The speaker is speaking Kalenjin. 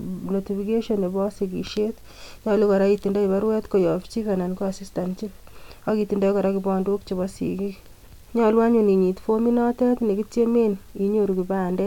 notification nebo sigisiet, nyolu kora itindoi baruet koyoob chief anan ko assistant chief. Ak itindoi kora kipandook chebo sigiik, nyolu anyun Intuit fominotet nekitiemen, inyooru kipandet.